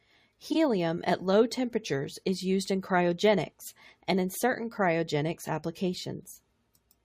Helium at low temperatures is used in cryogenics, and in certain cryogenics applications.